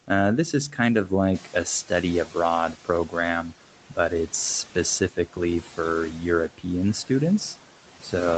Uh, this is kind of like a study abroad program, but it's specifically for European students. So